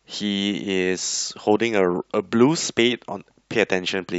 he is holding a a blue spade on pay attention please